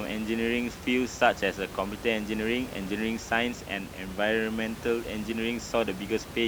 engineering fields such as a computer engineering engineering science and environmental engineering saw the biggest pay